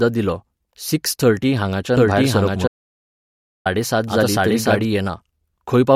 दिल्लो, six thirty हांगाच्यान भायर सरप म्हुणून. साडे सात जालीं तरी गाडी येना. खंय